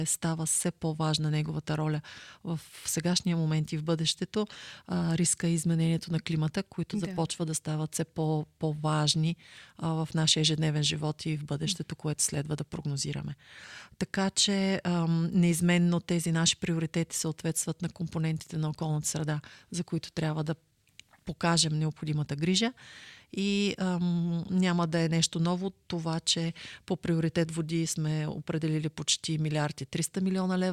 става все по-важна неговата роля в сегашния момент и в бъдещето, а, риска и изменението на климата, които да. започва да стават все по-важни а, в нашия ежедневен живот и в бъдещето, което следва да прогнозираме. Така че неизменно тези наши приоритети съответстват на компонентите на околната среда, за които трябва да покажем необходимата грижа и ам, няма да е нещо ново това, че по приоритет води сме определили почти милиарди 300 милиона лева,